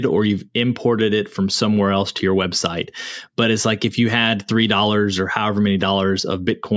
or you've imported it from somewhere else to your website, but it's like if you had $3 or however many dollars of Bitcoin